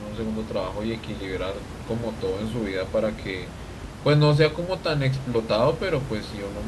un segundo trabajo y equilibrar como todo en su vida para que pues no sea como tan explotado, pero pues sí uno